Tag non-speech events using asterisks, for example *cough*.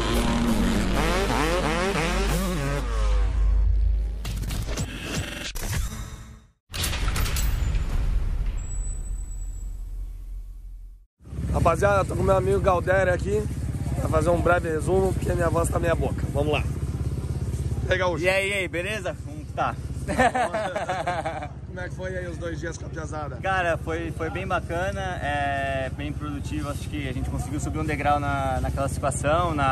Rapaziada, tô com meu amigo Galdério aqui Pra fazer um breve resumo Porque minha voz tá meia boca, vamos lá E E aí, e aí, beleza? Como tá? *laughs* Como é que foi aí os dois dias com a piazada? Cara, foi, foi bem bacana, é, bem produtivo. Acho que a gente conseguiu subir um degrau na, na classificação,